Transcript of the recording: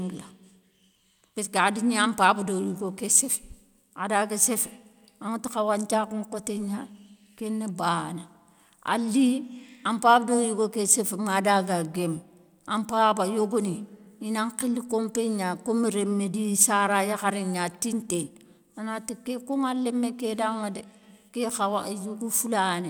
moula, passkadigni, an mpaba do yigo ké séfé, adaga séfé, aŋatou khawanthiakhou nkhoté gnani, kéni bané, ali an mpaba do yigo ké séfé madaga guémé, an mpaba yogoni, ina nkhili kompé gna kom rémé di sara yakharé gna tinté, anati ké koŋa lémé ké daŋa dé, ké khawa yougou foulané